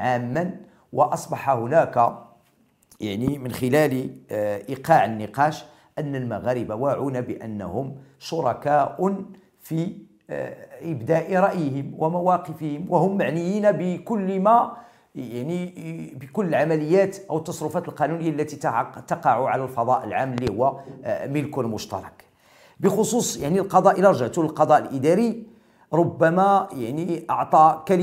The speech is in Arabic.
عاما واصبح هناك يعني من خلال آه، ايقاع النقاش أن المغاربة واعون بأنهم شركاء في آه، إبداء رأيهم ومواقفهم وهم معنيين بكل ما يعني بكل العمليات أو التصرفات القانونية التي تقع على الفضاء العام اللي هو آه، ملك مشترك بخصوص يعني القضاء إلى رجعت للقضاء الإداري ربما يعني أعطى